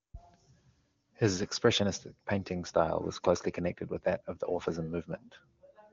His expressionist painting style was closely connected with that of the Orphism movement.